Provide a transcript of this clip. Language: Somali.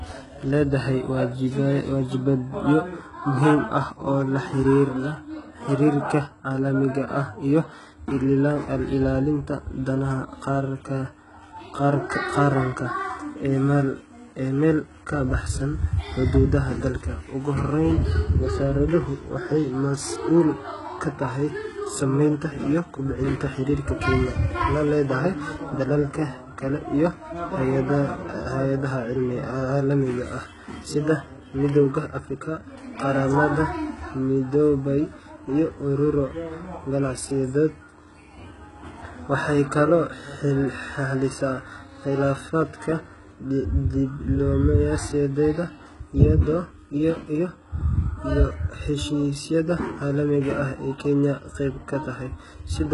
leedahay waajibaadyo muhiim ah oo la xiriira xiriirka caalamiga ah iyo ilaalinta danaha qaranka ee meel ka baxsan xuduudaha dalka. Ugu horreyn, wasaaraddu waxay mas'uul ka tahay sameynta iyo kobcinta xiriirka Kenya la leedahay dalalka kale iyo hay’adaha caalamiga ah sida Midowga Afrika, Qaramada Midoobay, iyo ururo ganacsiyeedyo. Waxay kaloo xallisaa khilaafaadka diblomaasiyadeed iyo heshiisyada caalamiga ah ee Kenya qayb ka tahay. Sidoo